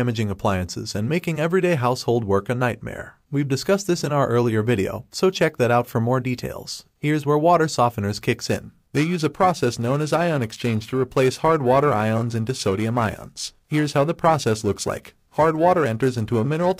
damaging appliances and making everyday household work a nightmare. We've discussed this in our earlier video, so check that out for more details. Here's where water softeners kicks in. They use a process known as ion exchange to replace hard water ions into sodium ions. Here's how the process looks like. Hard water enters into a mineral